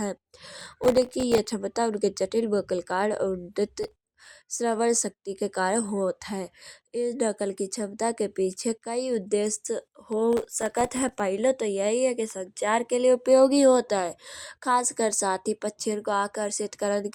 है। उनकी यह क्षमता उनके चतिल वित्त कार्य और उनके स्रवद शक्ति के कारण होत है। एस नकल की क्षमता के पीछे कई उद्देश्य हो सकत है। पहले तो यही है कि संचार के लिए उपयोगी होत है। खासकर साथी पक्षियन का आकर्षित करन